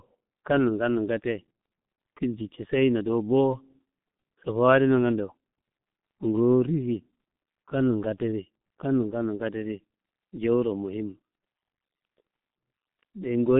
kan- nun kan- nun katte kilci ciseina do bo. Sofowo adi nangando ngori di kanun katte di, kan- nun kan- nun katte di, jewuro muhim. Dayi ngori